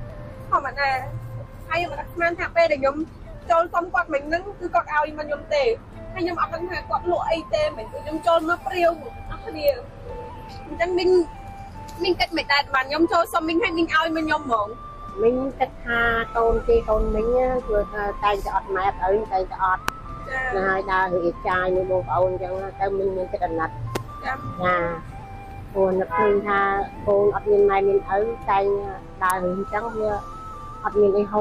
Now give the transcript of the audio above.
ធម្មតាហើយខ្ញុំអត់ស្មានថាពេលដែលខ្ញុំចូលសុំគាត់មិញហ្នឹងគឺគាត់ឲ្យមិនខ្ញុំទេហើយខ្ញុំអត់ដឹងថាគាត់លក់អីទេមិនគឺខ្ញុំចូលមកព្រាវអស់គ្នាអញ្ចឹងមីងមីងគិតមិនដែរបានខ្ញុំចូលសុំមីងឲ្យមីងឲ្យមកខ្ញុំហ្មងមីងគិតថាកូនគេកូនមីងគឺថាតែងតែអត់ម៉ែអើយតែងតែអត់ណាហើយដើររៀបចាយនឹងបងប្អូនអញ្ចឹងទៅមិនមានទឹកអាណិតចាណាព្រោះនឹកឃើញថាកូនអត់មានម៉ែមានឪតែងដើររៀបអញ្ចឹងវាអត់មានអីហូ